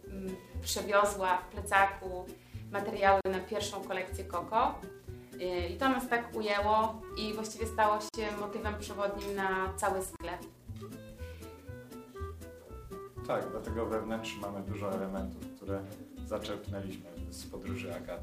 przewiozła w plecaku materiały na pierwszą kolekcję Koko. I to nas tak ujęło i właściwie stało się motywem przewodnim na cały sklep. Tak, dlatego wewnętrznie mamy dużo elementów, które zaczerpnęliśmy z podróży Agaty.